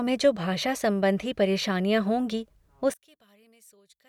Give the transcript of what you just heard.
में जो भाषा संबंधी परेशानियाँ होंगी उसके बारे में सोच कर